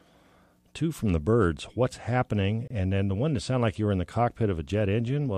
two from the Byrds, What's Happening? And then the one that sounded like you were in the cockpit of a jet engine, well,